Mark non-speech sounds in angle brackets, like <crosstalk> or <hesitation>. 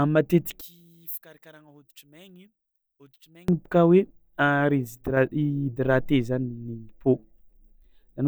A matetiky fikarakaragna hôditry maigny, hôditry maigny boka hoe <hesitation> reshydra- hydrater zany ny peau zany